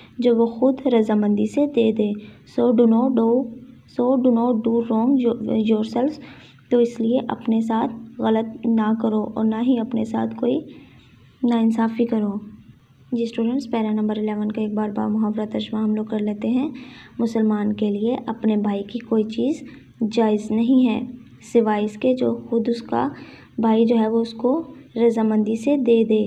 جو وہ خود رضامندی سے دے دے so do no do so do no do wrong yourself تو اس لیے اپنے ساتھ غلط نہ کرو اور نہ ہی اپنے ساتھ کوئی ناانصافی کرو جی اسٹوڈنٹس پیرا نمبر الیون کا ایک بار بار محاورہ تشوہاں ہم لوگ کر لیتے ہیں مسلمان کے لیے اپنے بھائی کی کوئی چیز جائز نہیں ہے سوائے اس کے جو خود اس کا بھائی جو ہے وہ اس کو رضامندی سے دے دے